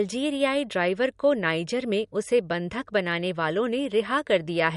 अल्जीरियाई driver को Niger में उसे बंधक बनाने वालों ने रिहा कर दिया